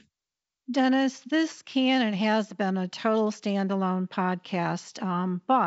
Dennis, this can and has been a total standalone podcast, um, but